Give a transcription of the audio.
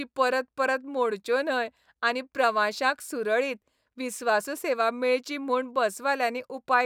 परपरत मोडच्यो न्हय आनी प्रवाशांक सुरळीत, विस्वासू सेवा मेळची म्हूण बसवाल्यांनी उपाय